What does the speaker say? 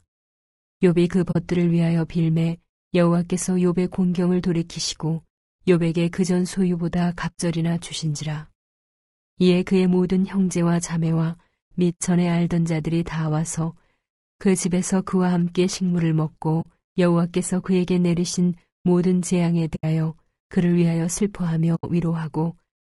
욥이 그 벗들을 위하여 빌매 여호와께서 욥의 공경을 돌이키시고 욥에게 그 전 소유보다 갑절이나 주신지라. 이에 그의 모든 형제와 자매와 및 전에 알던 자들이 다 와서 그 집에서 그와 함께 식물을 먹고 여호와께서 그에게 내리신 모든 재앙에 대하여 그를 위하여 슬퍼하며 위로하고